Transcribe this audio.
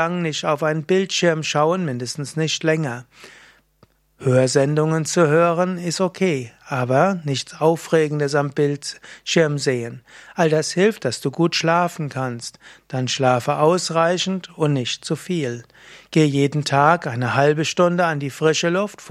lang nicht auf einen Bildschirm schauen, mindestens nicht länger. Hörsendungen zu hören ist okay, aber nichts Aufregendes am Bildschirm sehen. All das hilft, dass du gut schlafen kannst. Dann schlafe ausreichend und nicht zu viel. Geh jeden Tag eine halbe Stunde an die frische Luft,